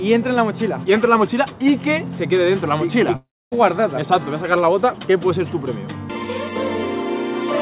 Y entre en la mochila. Y entre en la mochila y que se quede dentro la mochila. Y, guardada. Exacto, voy a sacar la bota. que puede ser tu premio?